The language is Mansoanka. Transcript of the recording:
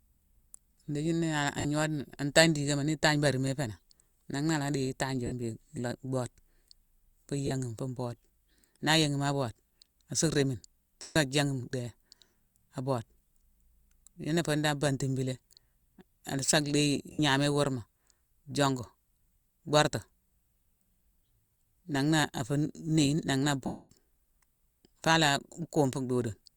Ndéji né agnode-an-tangne-digama; ni itangne barima ifénan. Nan na ala deye itangne june-la-bhode. Fu yanghime fu mbode. Na yanghime abode, assu rémini, sucka janghime ndéema, abode. Yun na fune dan bantibilé, assa deye ignaméy iwurma jongu, bortu. Nan na afu néyine, nan na bottu, faala guume fu doodoma.